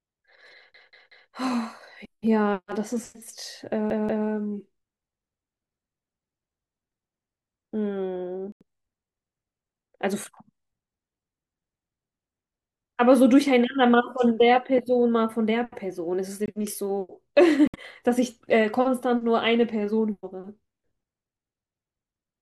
Ja, das ist jetzt, ähm, mh, also Aber so durcheinander, mal von der Person, mal von der Person. Es ist eben nicht so, dass ich äh, konstant nur eine Person höre.